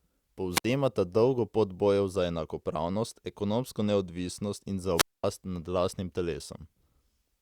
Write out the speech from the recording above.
Povzemata dolgo pot bojev za enakopravnost, ekonomsko neodvisnost in za oblast nad lastnim telesom.